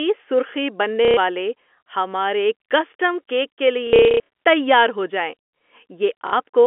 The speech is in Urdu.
سرخی بننے والے ہمارے کسٹم کیک کے لیے تیار ہو جائیں، یہ آپ کو